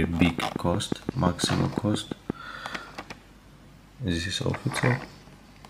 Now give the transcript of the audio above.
big cost maximum cost this is official